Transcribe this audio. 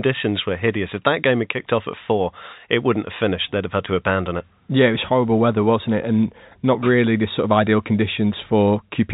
conditions were hideous. If that game had kicked off at four, it wouldn't have finished. They'd have had to abandon it. Yeah, it was horrible weather, wasn't it? And not really the sort of ideal conditions for QPR